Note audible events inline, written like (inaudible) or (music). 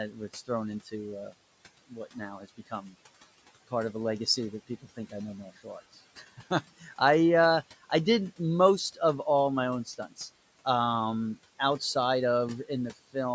had, was thrown into uh, what now has become part of a legacy that people think I know martial arts. (laughs) I uh, I did most of all my own stunts um, outside of in the film